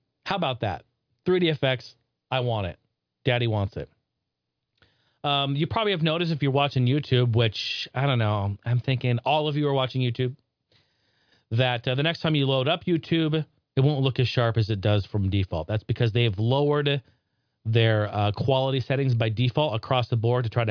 How about that? 3DFX. I want it. Daddy wants it. Um, you probably have noticed if you're watching YouTube, which I don't know, I'm thinking all of you are watching YouTube, that uh, the next time you load up YouTube, it won't look as sharp as it does from default. That's because they've lowered their uh, quality settings by default across the board to try to